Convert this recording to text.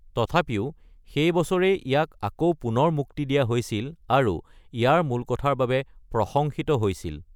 তথাপিও, সেই বছৰেই ইয়াক আকৌ পুনৰ মুক্তি দিয়া হৈছিল আৰু ইয়াৰ মূলকথাৰ বাবে প্ৰশংসিত হৈছিল।